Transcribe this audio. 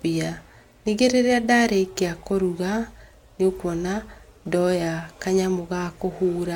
Ningĩ rĩrĩa ndarĩkia kũruga nĩũkuona ndoya kanyamũ ga kũhura,